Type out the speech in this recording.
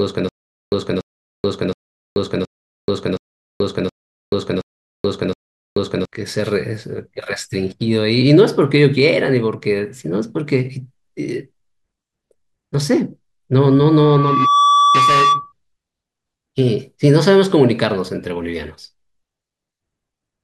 mundos que se re- es eh, restringido. Y, y no es porque yo quiera, ni porque, sino es porque, eh, no sé, no, no, no, no, no, no sé, eh, sí, no sabemos comunicarnos entre bolivianos.